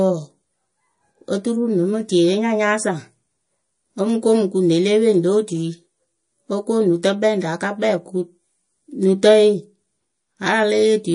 wǝǝ oturu nɨ mɨ tieye nya nyáa saŋ o mɨ ko o mɨ kuŋ ne le peni lo otui o ko nutǝkpɛŋrǝ a ka kpɛŋ o kuŋ nutǝye aa lée yee tuiye